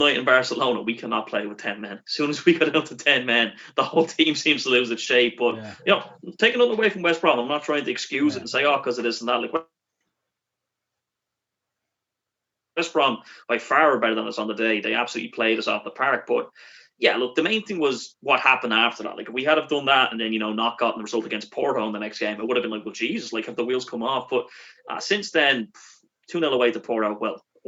night in Barcelona, we cannot play with 10 men. As soon as we got out to 10 men, the whole team seems to lose its shape. But, yeah. you know, taking nothing away from West Brom, I'm not trying to excuse yeah. it and say, oh, because it is and that. Like, West Brom, by far, are better than us on the day. They absolutely played us off the park. But yeah, look, the main thing was what happened after that. Like, if we had have done that and then, you know, not gotten the result against Porto in the next game, it would have been like, well, Jesus, like, have the wheels come off? But uh, since then, 2 0 away to Porto. Well,